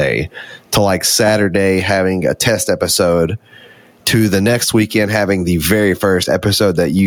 to like Saturday having a test episode to the next weekend having the very first episode that you